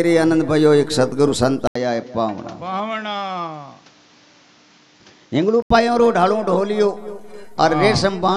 मेरे आनंद भयो एक सतगुरु संत आया है पावना पावना हिंगलू पायो रो ढालो ढोलियो और हाँ। रेशम बाण